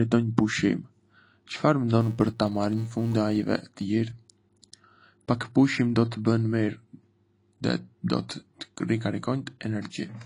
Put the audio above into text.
meriton një pushim. Çfarë mendon për të marrë një fundjavë të lirë? Pak pushim do të të bënte mirë dhe do të të rikarikonte energjitë.